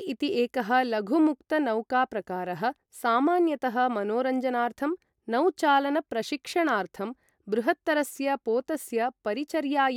इति एकः लघुमुक्तनौकाप्रकारः सामान्यतः मनोरञ्जनार्थं, नौचालनप्रशिक्षणार्थं, बृहत्तरस्य पोतस्य परिचर्यायै